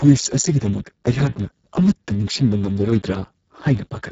quiz ꯑꯁꯤꯒꯤꯗꯃꯛ ꯑꯩꯍꯥꯛꯅ ꯑꯃꯠꯇ ꯅꯤꯡꯁꯤꯡꯕ ꯉꯝꯂꯔꯣꯏꯗ꯭ꯔꯥ ꯍꯥꯏꯅ ꯄꯥꯈꯠꯂꯤ